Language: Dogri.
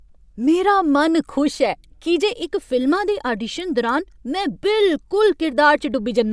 मेरा मन खुश ऐ की जे इक फिल्मा दे ऑडिशन दुरान में बिल्कुल किरदार च डुब्बी जन्नां।